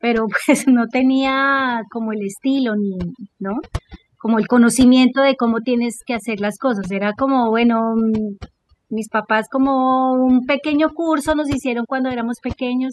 pero pues no tenía como el estilo ni, ¿no? Como el conocimiento de cómo tienes que hacer las cosas. Era como, bueno, mm, mis papás como un pequeño curso nos hicieron cuando éramos pequeños